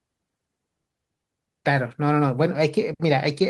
Claro, no, no, no. Bueno, hay que, mira, hay que,